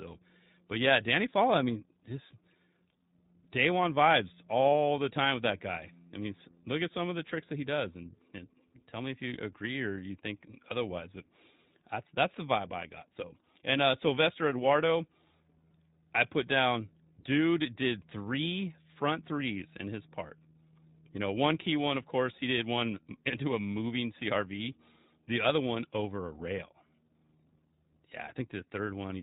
So, but yeah, Danny Falla. I mean, just Daewon vibes all the time with that guy. I mean, look at some of the tricks that he does, and, and tell me if you agree or you think otherwise. But that's that's the vibe I got. So, and uh, Sylvester Eduardo I put down, dude did three front threes in his part. You know, one key one, of course, he did one into a moving CRV, the other one over a rail. Yeah, I think the third one he